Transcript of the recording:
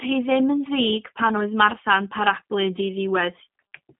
hi ddim yn ddig pan oedd Martha yn parablu'n ddiddiwedd.